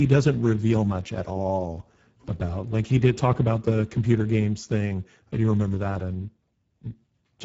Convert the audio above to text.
doesn't reveal much at all about like he did talk about the computer games thing. I do remember that and